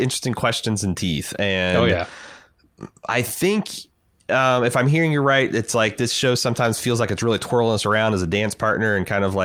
interesting questions and teeth. And oh yeah, I think um, if I'm hearing you right, it's like this show sometimes feels like it's really twirling us around as a dance partner and kind of like